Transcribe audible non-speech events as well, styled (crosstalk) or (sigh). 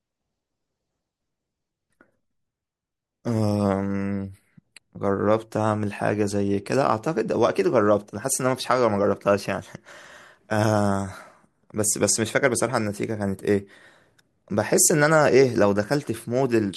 آم، جربت اعمل حاجة زي كده اعتقد واكيد جربت انا حاسس ان انا مفيش حاجة ما جربتهاش يعني (laughs) آه بس بس مش فاكر بصراحة النتيجة كانت ايه بحس ان انا ايه لو دخلت في مود